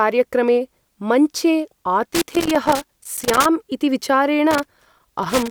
कार्यक्रमे मञ्चे आतिथेयः स्याम् इति विचारेण अहं